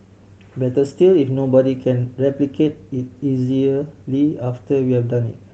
better still if nobody can replicate it after we have done it